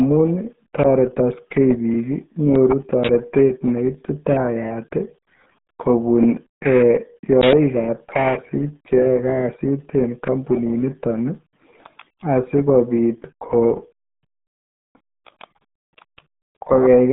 amuun ii taretaksei biik amuun nyoruu taretet neititayaat ii kobuun yaiik ab kazit che yae kazit en kampunit nitoon ii asikobiit ko koyai